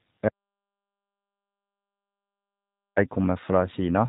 kommer fra Kina.